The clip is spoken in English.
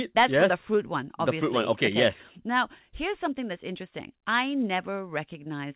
That's yes. for the fruit one, obviously. The fruit one. Okay, okay, yes. Now, here's something that's interesting. I never recognized